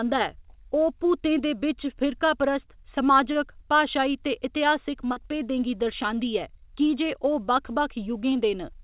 ऐ ओह्‌‌ भूतें दे बिच्च फिरकापरस्त, समाजक, भाशाई ते इतिहासक मतभेदें गी दर्शांदी ऐ, की जे ओह्‌‌ बक्ख बक्ख युगें दे न।